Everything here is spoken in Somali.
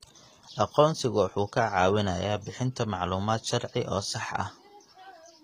Aqoonsigu wuxuu kaa caawinayaa bixinta macluumaad sharci oo sax ah.